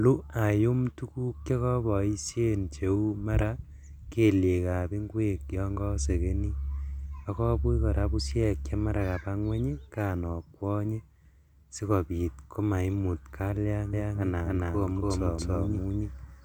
ayyum tuuguk chegoboishen kouu maraa kelieek ab ingweek yon kosegenii ak obuuch kora busyeek chemara kabaa ngweny iih kon okwonye, sigobiit komaimuut kaliangink anan komuut somunyiik,